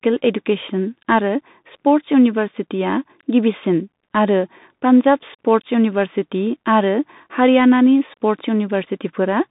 education आरो sports इउनिभार्सिटीआ गिबिसिन आरो पान्जाब स्प'र्ट्स इउनिभार्सिटी आरो हारियानानि स्प'र्ट्स इउनिभार्सिटीफोरा